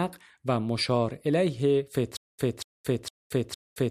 و مشار علیه فطرت